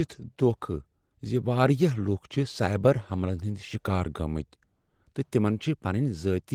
دۄکھ ز واریاہ لکھ چھ سائبر حملن ہند شکار گٔمٕتۍ تہٕ تمن چھِ پنٕنۍ ذٲتی